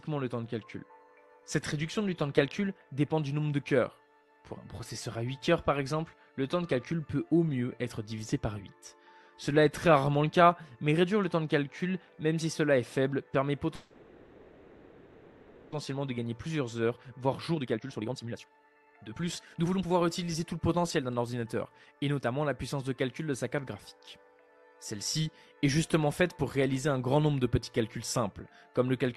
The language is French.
le temps de calcul. Cette réduction du temps de calcul dépend du nombre de cœurs. Pour un processeur à 8 cœurs par exemple, le temps de calcul peut au mieux être divisé par 8. Cela est très rarement le cas, mais réduire le temps de calcul, même si cela est faible, permet potentiellement de gagner plusieurs heures, voire jours de calcul sur les grandes simulations. De plus, nous voulons pouvoir utiliser tout le potentiel d'un ordinateur, et notamment la puissance de calcul de sa carte graphique. Celle-ci est justement faite pour réaliser un grand nombre de petits calculs simples, comme le calcul